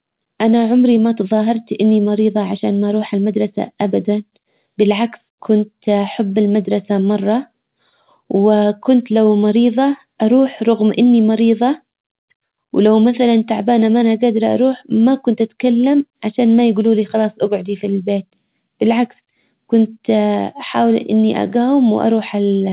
انا عمري ما تظاهرت اني مريضة عشان ما اروح المدرسة ابدا. بالعكس كنت احب المدرسة مرة. وكنت لو مريضة اروح رغم اني مريضة. ولو مثلا تعبانة ما انا جادرة اروح ما كنت اتكلم عشان ما يجلولى خلاص اقعدي في البيت بالعكس كنت احاول اني اجاوم واروح